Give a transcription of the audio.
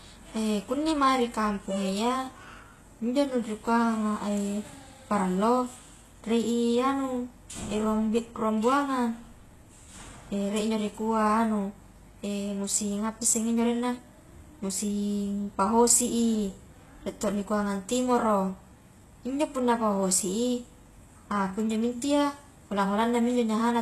kunni mae ri kamponga iya injo nu rikuanga e parallo rie i anu rua buangang, rie injo nikua anu musim apa isse injo arenna musim pahosi i, rie to nikua antimoro, injo punna pahosi i, ah kunjomi intu iya pada-padannami injo nyahana